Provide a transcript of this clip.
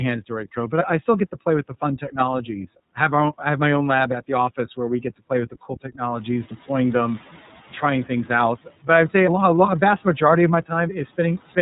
hands dirty with code, but I still get to play with the fun technologies. I have, our, I have my own lab at the office where we get to play with the cool technologies, deploying them, trying things out. But I would say a lot, a lot, a vast majority of my time is spending spent